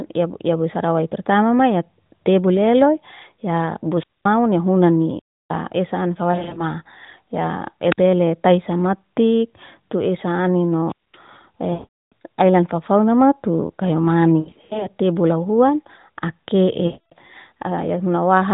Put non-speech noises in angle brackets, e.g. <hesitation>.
ya- ya boi sara pertamama tebu leloy ya maun ya hunani ara esa'an kawalyama, ya ebele taisamatik tu esa anaino ei lan fau- faunama tu kaimanis <hesitation> tebu lau huan ake'el ya huna waham